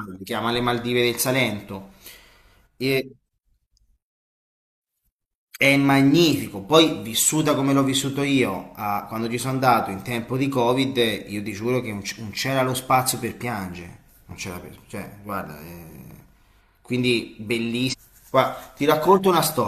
si chiama le Maldive del Salento. E- è magnifico, poi vissuta come l'ho vissuto io, ah, quando ci sono andato in tempo di Covid, io ti giuro che non c- non c'era lo spazio per piangere, non c'era per, cioè, guarda, eh, quindi bellissimo Guarda, ti racconto una storia,